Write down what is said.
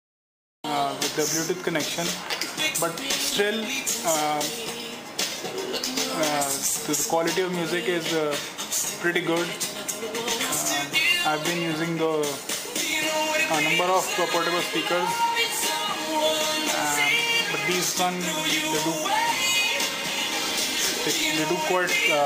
with the Bluetooth connection, but still. Uh, the quality of music is uh, pretty good. Uh, I've been using the a number of portable speakers these one they do they, they do quite uh,